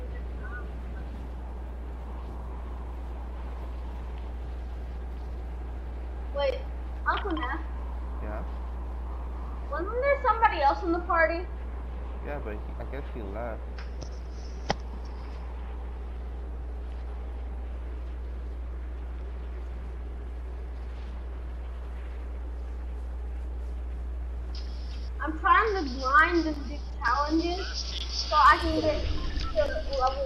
Wait, Uncle Matt. Yeah. Wasn't there somebody else in the party? Yeah, but I guess he left. I'm trying to grind the big challenges so I can get to level